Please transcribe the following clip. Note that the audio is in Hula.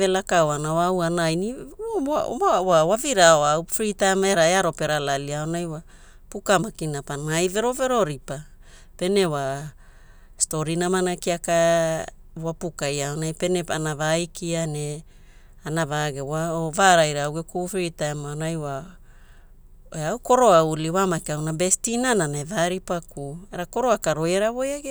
evelakaoana wa au ana ai wa vira hour au geku free time era earo perala alia aonai wa puka makina pana ai verovero ripaa. Pene wa story namana kiaka wapukai aonai pene ana vaikia ne ana vagevoa o vaaraira au geku free time aonai wa eau koroa- uli wa maki auna besty inana na eva ripakuo. Era koroa ka roiara voiagia